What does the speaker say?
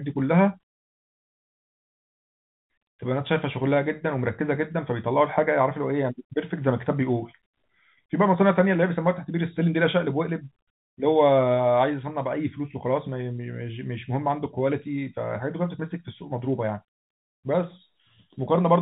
دي كلها تبقى الناس شايفه شغلها جدا ومركزه جدا فبيطلعوا الحاجه يعرفوا اللي هو ايه يعني بيرفكت زي ما الكتاب بيقول في بقى مصانع تانية اللي هي بيسموها تحت بير السلم دي لا شقلب وقلب اللي هو عايز يصنع باي فلوس وخلاص ما- مش مش مهم عنده كواليتي فالحاجات دي كلها بتتمسك في السوق مضروبه يعني بس مقارنه برضو